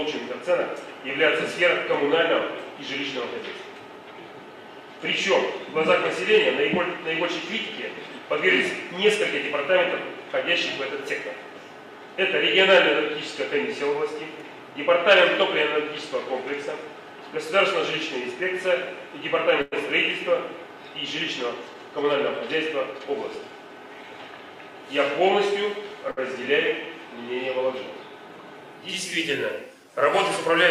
полученных оценок, является сфера коммунального и жилищного хозяйства. Причем в глазах населения наиболь, наибольшей критике подверглись несколько департаментов, входящих в этот сектор. Это региональная энергетическая комиссия области, департамент топливно-энергетического комплекса, государственная жилищная инспекция департамент строительства и жилищного коммунального хозяйства области. Я полностью разделяю мнение Володжина. Действительно, работа с управляющими